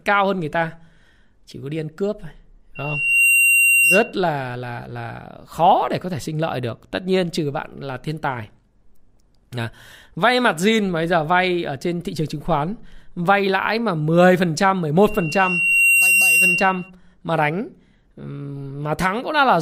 cao hơn người ta chỉ có đi ăn cướp thôi không rất là là là khó để có thể sinh lợi được tất nhiên trừ bạn là thiên tài À, vay mặt zin bây giờ vay ở trên thị trường chứng khoán vay lãi mà 10%, 11%, vay 7% mà đánh mà thắng cũng đã là